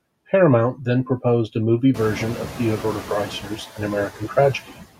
Paramount then proposed a movie version of Theodore Dreiser's "An American Tragedy".